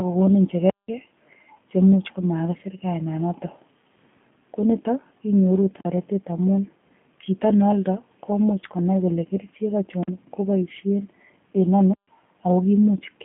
kokonin chekerke che imuch komakisir kaina noton, ko niton inyoruu toreten amun chito ne oldoo ko much konai kole keriche ochon koboishe en ono ako kimuch